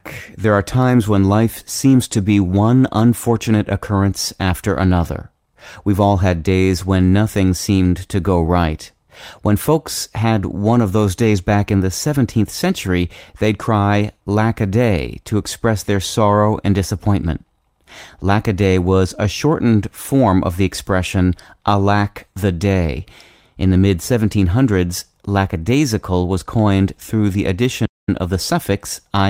there are times when life seems to be one unfortunate occurrence after another. We've all had days when nothing seemed to go right. When folks had one of those days back in the 17th century, they'd cry lackaday to express their sorrow and disappointment. Lackaday was a shortened form of the expression alack the day. In the mid 1700s, lackadaisical was coined through the addition of the suffix